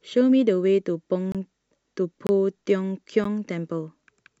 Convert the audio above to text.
show me the way to to Poh Tiong Kiong Temple